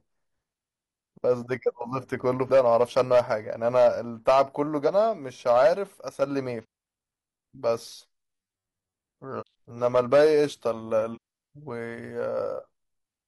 بس دي كانت وظيفتي كله ده انا معرفش عنه اي حاجه يعني انا التعب كله انا مش عارف اسلم ايه بس انما الباقي قشطة ال- الجامعة و...